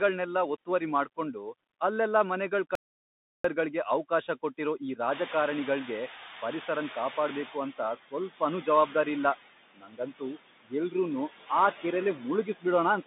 ಕೆರೆಗಳ್ನೆಲ್ಲ ಒತ್ತುವರಿ ಮಾಡ್ಕೊಂಡು ಅಲ್ಲೆಲ್ಲ ಮನೆಗಳ್ ಬಿಲ್ಡರ್ಗಳ್ಗೆ ಅವ್ಕಾಶ ಕೊಟ್ಟಿರೋ ಈ ರಾಜಕಾರಣೆಗಳ್ಗೆ ಪರಿಸರನ್ ಕಾಪಾಡ್ಬೇಕು ಅಂತ ಸ್ವಲ್ಪನೂ ಜವಾಬ್ದಾರಿ ಇಲ್ಲ, ನಂಗಂತೂ ಎಲ್ರುನ್ನೂ ಆ ಕೆರೆಲೇ ಮುಳ್ಗಿಸ್ಬಿಡಣ